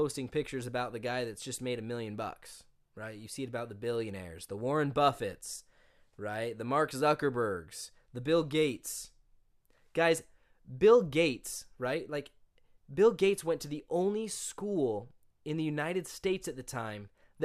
posting pictures about the guy that's just made a million bucks, right? You see it about the billionaires, the Warren Buffetts, right? The Mark Zuckerbergs, the Bill Gates. Guys, Bill Gates, right? Like, Bill Gates went to the only school in the United States at the time